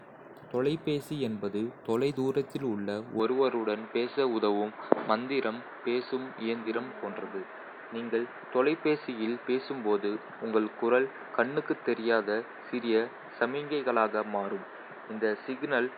தொலைபேசி என்பது தொலைதூரத்தில் உள்ள ஒருவருடன் பேச உதவும் மந்திரம் பேசும் இயந்திரம் போன்றது. நீங்கள் தொலைபேசியில் பேசும்போது, உங்கள் குரல் கண்ணுக்கு தெரியாத சிறிய சமிக்ஞைகளாக மாறும். இந்த சிக்னல்கள்